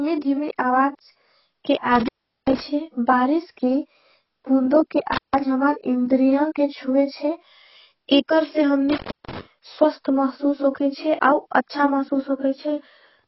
धीमी आवाज के जाएछे। बारिस के बुद्धों के आवाज हमार इंद्रियों के चुएछे एकर। से हमनी स्वस्त महसूस होकेछे और अच्छा महसूस। होकेछे